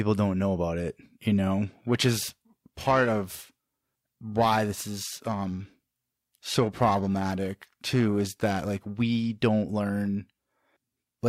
people don't know about it, you know, which is part of why this is um, so problematic too. Is that like we don't learn,